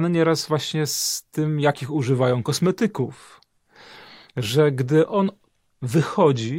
nieraz właśnie z tym, jakich używają kosmetyków. Że gdy on wychodzi,